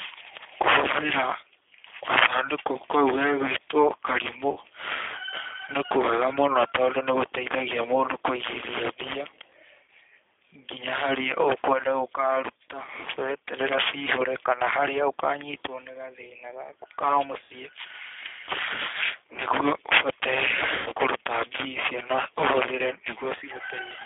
Kũhũthĩra gathandũkũ kaũ gegwĩtwo karimũ, nĩ kwega mũno tondũ nĩ gũteithagia mũndũ kũigithia mbia nginya harĩa ũkwenda gũkaruta weterera cihũre, kana haria ũkanyitwo nĩ gathĩna gaku ka mũciĩ, nĩguo ũhote kũruta mbia icio na ũhũthĩre nĩguo cigũteithie.